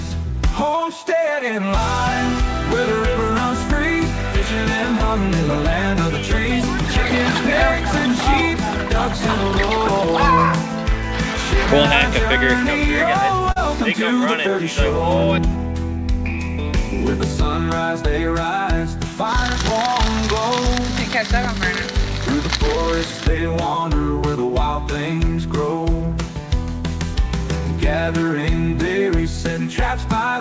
Homestead in line Where the river runs free Fishing and hunting in the land of the trees pigs, and sheep Ducks in the Cool hack a come through guys They go running With the sunrise they rise The fire's warm gold through the forest they wander where the wild things grow Gathering